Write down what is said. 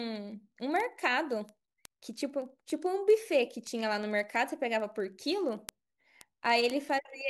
um mercado, que tipo, tipo um buffet que tinha lá no mercado, você pegava por quilo. Aí ele fazia